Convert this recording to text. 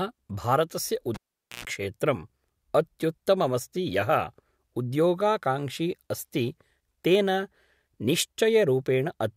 भारतस्य उद्योगक्षेत्रम् अत्युत्तममस्ति यः उद्योगाकाङ्क्षी अस्ति तेन निश्चयरूपेण अत्र